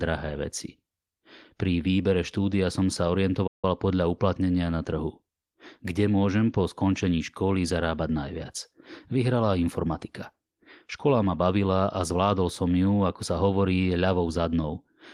drahé veci. Pri výbere štúdia som sa orientoval podľa uplatnenia na trhu. Kde môžem po skončení školy zarábať najviac? Vyhrala informatika. Škola ma bavila a zvládol som ju, ako sa hovorí, ľavou zadnou –